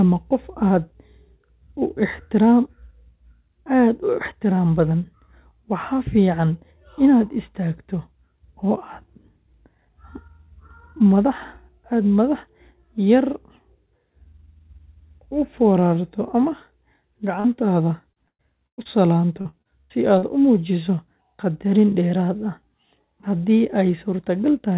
ama qof aad u ixtiraam badan, waxaa fiican inaad istaagto oo aad madax yar u foorarto ama gacantaada ku salaanto si aad u muujiso qadarin dheeraad ah. Haddii ay suurtagal tahay,